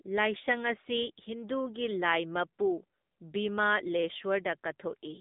ꯂꯥꯏꯁꯪ ꯑꯁꯤ ꯍꯤꯟꯗꯨꯒꯤ ꯂꯥꯢ ꯃꯄꯨ ꯕꯤꯃꯥꯂꯦꯁꯋꯔꯗ ꯀꯠꯊꯣꯛꯏ꯫